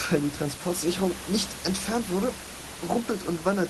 Weil die Transportsicherung nicht entfernt wurde, rumpelt und wandert